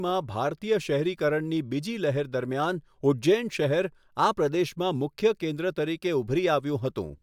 ભારતીય શહેરીકરણની બીજી લહેર દરમિયાન ઉજ્જૈન શહેર આ પ્રદેશમાં મુખ્ય કેન્દ્ર તરીકે ઉભરી આવ્યું હતું.